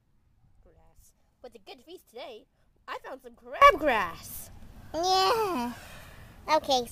grass. But a good feast today. I found some crabgrass. Yeah. Okay,